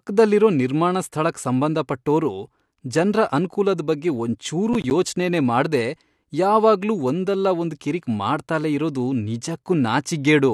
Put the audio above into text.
ಪಕ್ದಲ್ಲಿರೋ ನಿರ್ಮಾಣ ಸ್ಥಳಕ್ ಸಂಬಂಧಪಟ್ಟೋರು ಜನ್ರ ಅನ್ಕೂಲದ್ ಬಗ್ಗೆ ಒಂಚೂರೂ ಯೋಚ್ನೆನೇ ಮಾಡ್ದೇ ಯಾವಾಗ್ಲೂ ಒಂದಲ್ಲಾ ಒಂದ್ ಕಿರಿಕ್ ಮಾಡ್ತಲೇ ಇರೋದು ನಿಜಕ್ಕೂ ನಾಚಿಕ್ಗೇಡು.